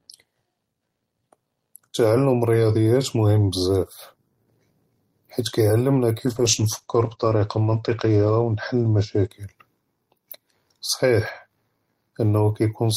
תַעַלֵּם רִיַאדְיַאת מֻהִימּ בְּזַאף, חֵית כּיַעְלְּמְנַא כִּיףַאש נַפְכְּרּו בִּטְרִיקַה מַנְטִקִיַּה וּנְחַלּ לְמְשַׁאכֵּל, סַחִיח אַנּוּ כּיְקוּן